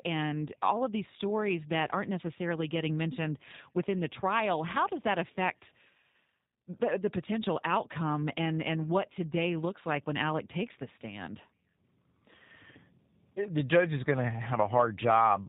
and all of these stories that aren't necessarily getting mentioned within the trial. How does that affect? the potential outcome and and what today looks like when Alec takes the stand. Eh, the judge is going to have a hard job